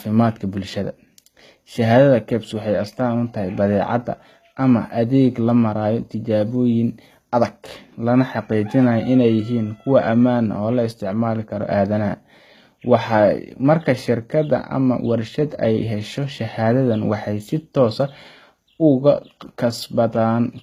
caafimaadka bulshada. Shahaadadda KEBS waxay astaan u tahay in badeecad ama adeeg la maray tijaabooyin adag, lana xaqiijiyay inay yihiin kuwo ammaan u ah isticmaalka aadanaha. Marka shirkad ama warshad ay hesho shahaadadan, waxay si toos ah u kasbadaan